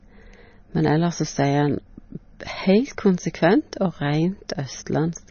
Men ellers så sier han b heilt konsekvent og reint østlandsk.